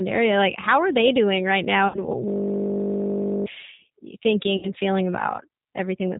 area, like how are they doing right now what thinking and feeling about everything that's